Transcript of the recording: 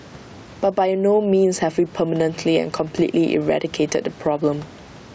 but by no means have we permanently and completely eradicated the problem